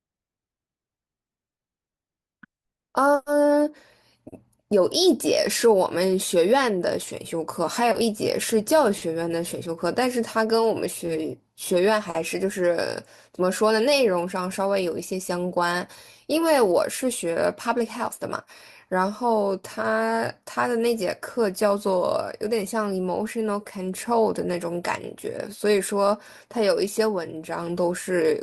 嗯，有一节是我们学院的选修课，还有一节是教育学院的选修课，但是它跟我们学学院还是就是怎么说呢，内容上稍微有一些相关。因为我是学 public health 的嘛，然后它它的那节课叫做有点像 emotional control 的那种感觉，所以说它有一些文章都是